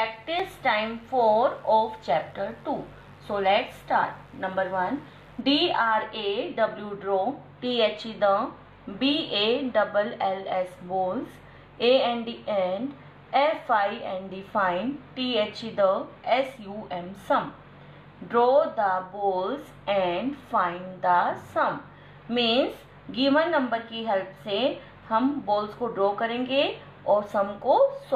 practice time 4 of chapter 2 so let's start number 1 d r a w draw t h e the b a double l s balls a and d and f i and define t h e the s u m sum draw the balls and find the sum means given number की help से हम balls को draw करेंगे और सम को